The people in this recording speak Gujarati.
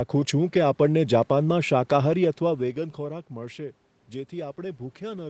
રાખું છું કે આપણને જાપાનમાં શાકાહારી અથવા વેગન ખોરાક મળશે, જેથી આપણે ભૂખ્યા ન